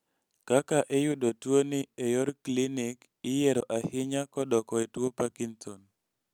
kaka iyudo tuo ni e yor klinic iyiero ahinya kodoko e tuo parkinson